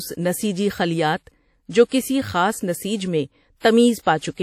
نسیجی خلیات جو کسی خاص نسیج میں تمیز پاچکے